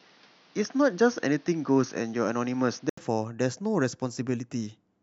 it's not just anything goes and you're anonymous therefore there's no responsibility